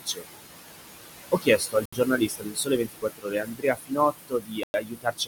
pace? Ho chiesto al giornalista del Sole 24 Ore Andrea Finotto di aiutarci